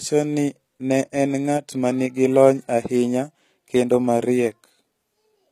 wacho ni ne en ng'at ma nigi lony ahinya kendo mariek.